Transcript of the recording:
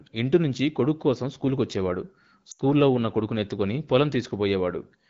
ఇంటి నుంచి కొడుకు కోసం స్కూలుకు వచ్చేవాడు స్కూల్లో ఉన్న కొడుకునెత్తుకొని పొలం తీసుకుపోయేవాడు